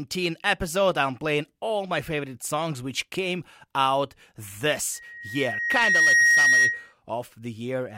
episode. I'm playing all my favorite songs which came out this year. Kinda like a summary of the year and